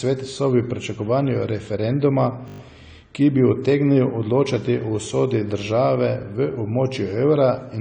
svet so v pričakovanju referenduma, ki bi utegnil odločati o usodi države v območju evra